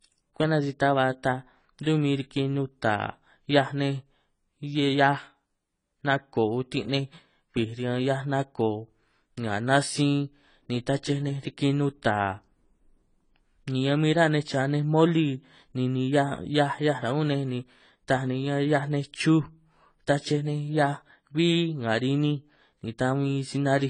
kwenta si ta ba taaj tumin riki nuta 'hiaj nej, hie hiaj nako utin nej bij riñan hiaj nako nga natsin ni tachej nej riki nuta, ni ñan min ra nej cha nej moli ninin hiaj 'hiaj 'hiaj ra' ún nej, ni taaj ni ñan 'hiaj nej chuj ni tachej nej hiaj bbí nga rininj ta bin si narij